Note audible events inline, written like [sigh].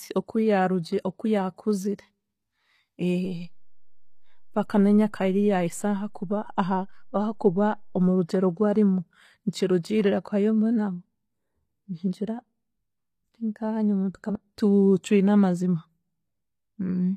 okuyarugi okuyakuzire mpaka n'enyaaka yi yaahisa ahakuba aha- ahakuba omurugyero gwarimu, nikirugiirira kuhayomba nawe, ningira tinkahanya omuntu [unintelligible] tu- cwine amazima.